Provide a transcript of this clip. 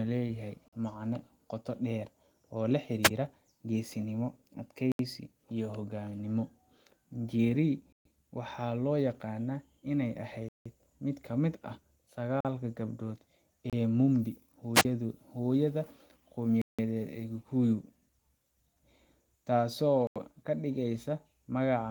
leeyahay macne qoto dheer oo la xiriira geesinimo, adkaysi, iyo hogaamino. Njeri waxaa loo yaqaannaa inay ahayd mid ka mid ah sagaalka gabdhood ee Mumbi, hooyada qowmiyaded ee Kikuyu, taasoo ka dhigaysa magaca